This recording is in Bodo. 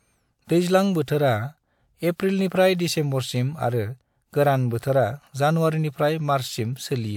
दैज्लां बोथोरा एप्रिलनिफ्राय दिसेम्बरसिम आरो गोरान बोथोरा जानुवारिनिफ्राय मार्चसिम सोलियो।